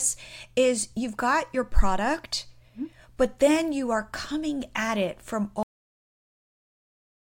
is you've got your product, mm-hmm. but then you are coming at it from all